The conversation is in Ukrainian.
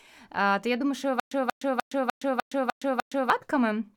То я думаю, що у випадками.